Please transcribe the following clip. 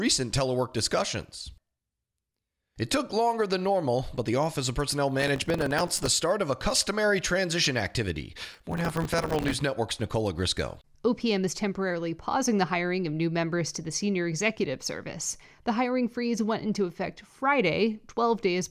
recent telework discussions. It took longer than normal, but the Office of Personnel Management announced the start of a customary transition activity. More now from Federal News Network's Nicole Ogrysko. OPM is temporarily pausing the hiring of new members to the Senior Executive Service. The hiring freeze went into effect Friday, 12 days